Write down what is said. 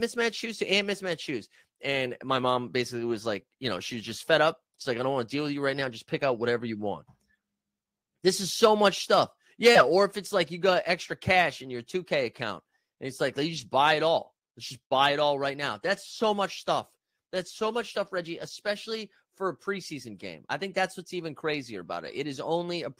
mismatched shoes to and mismatched shoes? And my mom basically was like, you know, she was just fed up. It's like I don't want to deal with you right now. Just pick out whatever you want. This is so much stuff. Yeah, or if it's like you got extra cash in your 2K account, and it's like you just buy it all. Let's just buy it all right now. That's so much stuff. That's so much stuff, Reggie, especially for a preseason game. I think that's what's even crazier about it. It is only a